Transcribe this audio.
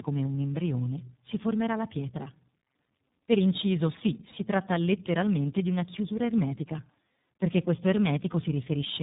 come un embrione, si formerà la pietra. Per inciso, sì, si tratta letteralmente di una chiusura ermetica, perché questo ermetico si riferisce